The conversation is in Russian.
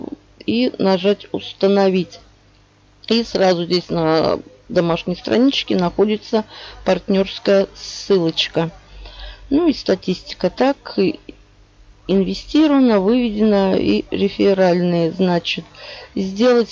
и нажать «Установить». И сразу здесь на домашней страничке находится партнерская ссылочка. Ну и статистика так, инвестировано, выведено и реферальные. Значит, сделать,